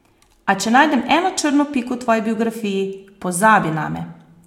A če najdem eno črno piko v tvoji biografiji, pozabi name.